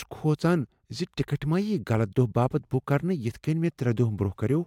کھوژان زِ ٹکٹ ما ییہ غلط دۄہ باپت بُک کرنہٕ یِتھ كٕنۍ مےٚ ترٚے دۄہ برونہہ کریوو۔